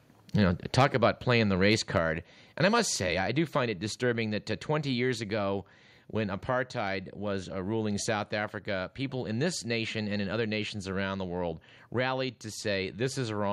You know, talk about playing the race card. And I must say, I do find it disturbing that uh, 20 years ago, when apartheid was uh, ruling South Africa, people in this nation and in other nations around the world rallied to say this is